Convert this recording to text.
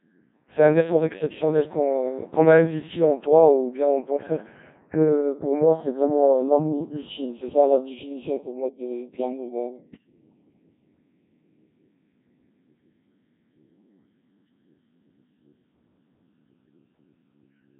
C'est un effort exceptionnel qu'on qu'on a investi en toi ou bien en ton frère, que pour moi, c'est vraiment un amour ultime. C'est ça la définition pour moi de, de l'amour. en-